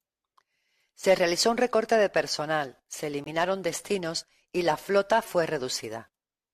Se realizó un recorte de personal, se eliminaron destinos y la flota fue reducida.